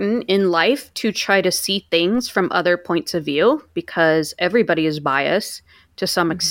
in life to try to see things from other points of view because everybody is biased to some mm-hmm.